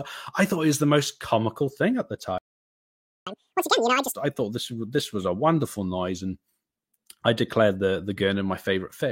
I thought it was the most comical thing at the time. Once again, you know, I just I thought this this was a wonderful noise, and I declared the the gurnard my favorite fish.